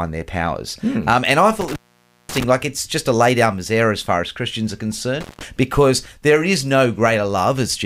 their powers. Hmm. Um, and I thought Like, it's just a lay down misère as far as Christians are concerned, because there is no greater love, as